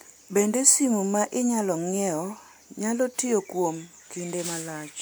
Bende simu ma inyalo ng’iewo nyalo tiyo kuom kinde malach?